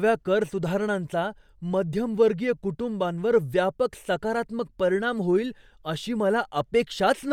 नव्या कर सुधारणांचा मध्यमवर्गीय कुटुंबांवर व्यापक सकारात्मक परिणाम होईल अशी मला अपेक्षाच